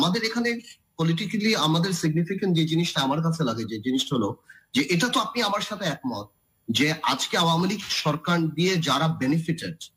আমাদের এখানে পলিটিক্যালি আমাদের সিগনিফিকেন্ট যে জিনিসটা আমার কাছে লাগে যে জিনিসটা হলো যে এটা তো আপনি আমার সাথে একমত যে আজকে আওয়ামী লীগ সরকার দিয়ে যারা বেনিফিটেড